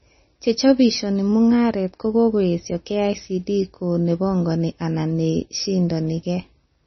Chechobishani mugaret kokoesho KICD ko nebangani ak neshindonikee